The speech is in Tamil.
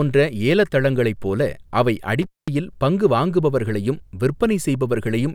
போன்ற ஏலத் தளங்களைப் போல அவை அடிப்படையில் பங்கு வாங்குபவர்களையும் விற்பனை செய்பவர்களையும்